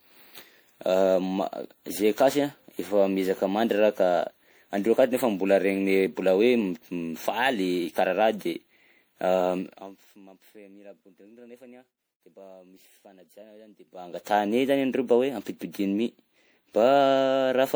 ma- zahay akasy a efa miezaka mandry raha ka andreo akato nefa mbola regninay mbola hoe m- mifaly karaha araha de am'mpif- mampifanila-bodirindrina nefany a de mba misy fifanajana zany de mba angatahanay zany andreo mba hoe ampidimpidino mi mba raha